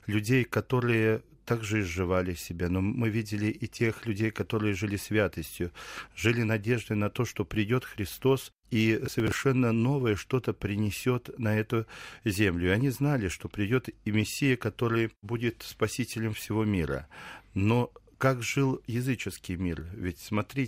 людей, которые также изживали себя, но мы видели и тех людей, которые жили святостью, жили надеждой на то, что придет Христос и совершенно новое что-то принесет на эту землю. И они знали, что придет и Мессия, который будет спасителем всего мира. Но как жил языческий мир. Ведь смотрите,